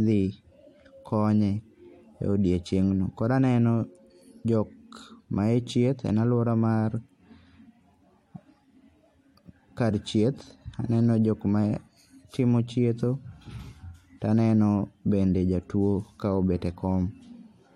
idhi konye e odiochieng'no. Koro aneno jok mae chieth en aluora mar kar chieth aneno jok ma timo chietho to aneno bende ja tuo ka obete kom